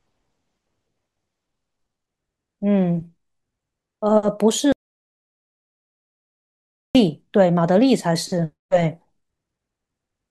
嗯，呃，不是里，对，马德里才是，对，